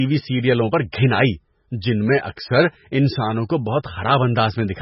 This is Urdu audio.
وی سیریلوں پر گھن آئی جن میں اکثر انسانوں کو بہت خراب انداز میں